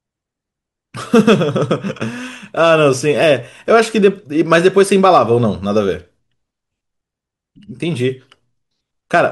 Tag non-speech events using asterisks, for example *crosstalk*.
*laughs* Ah, não, sim. É, eu acho que. de- Mas depois você embalava ou não, nada a ver. Entendi. Cara,